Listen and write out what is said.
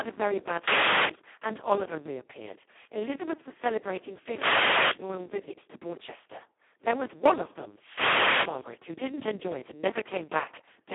a very bad cold, and Oliver reappeared. Elizabeth was celebrating 50 years of royal visits to Borchester. There was one of them, Princess Margaret, who didn't enjoy it and never came back.